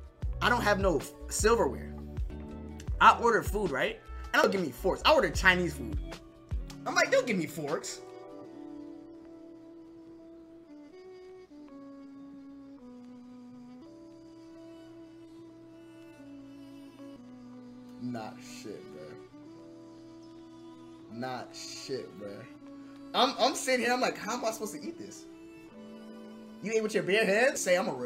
I don't have no silverware. I ordered food, right? And I'm They'll give me forks. I ordered Chinese food. I'm like, they'll give me forks. Not shit, bro. Not shit, bro. I'm I'm sitting here. I'm like, how am I supposed to eat this? You ate with your bare hands? just say I'm a real